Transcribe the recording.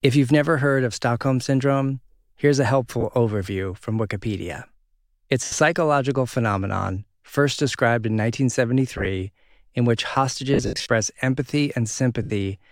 If you've never heard of Stockholm Syndrome, here's a helpful overview from Wikipedia. It's psychological phenomenon first described in 1973 in which hostages express empathy and sympathy